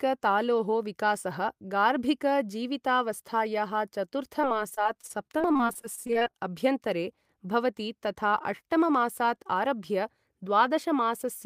तालोः विकासः गार्भिक जीवितावस्थायाः चतुर्थ मासात् सप्तम मासस्य अभ्यन्तरे भवति तथा अष्टम मासात् आरभ्य द्वादशमासस्य